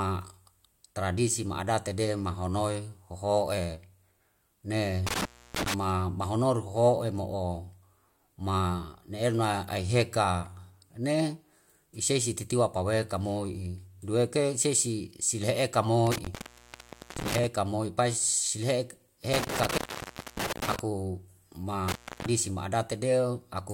ma tradiri ma adatede mahonoe hoho'e. Ne nama mahono ru hoho emo'o ma ne elna aiheka ne isei si titiwa paweka moi'i dueke sei si sila eka mo'i, eko moi pai sila he aku ma tradisi ma adatedeo aku